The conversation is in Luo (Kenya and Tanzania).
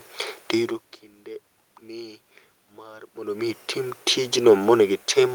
ti iyudo kinde ni mar mondo itim tij